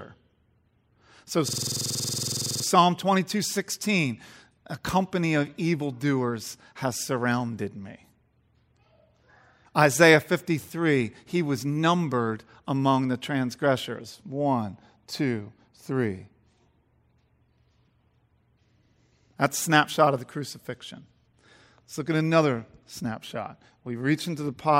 So Psalm 22 16, a company of evildoers has surrounded me. Isaiah 53, he was numbered among the transgressors. One, two, three that's a snapshot of the crucifixion. Let's look at another snapshot. We reach into the pile